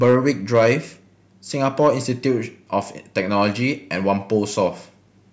Berwick Drive Singapore Institute of Technology and Whampoa South